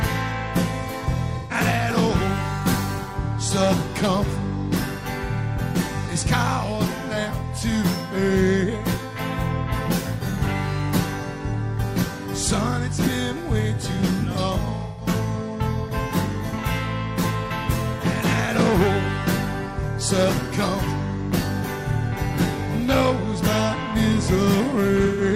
of comfort is cowed down to bed. Son, it's been way too long. And that old self-comfort knows my misery